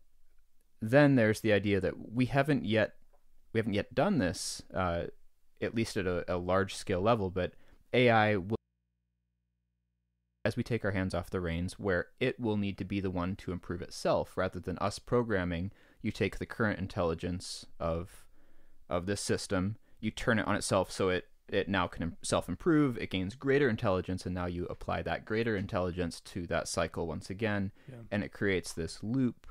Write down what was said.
Then there's the idea that we haven't yet we haven't yet done this, uh, at least at a, a large scale level, but AI will as we take our hands off the reins where it will need to be the one to improve itself rather than us programming you take the current intelligence of of this system you turn it on itself so it it now can self improve it gains greater intelligence and now you apply that greater intelligence to that cycle once again yeah. and it creates this loop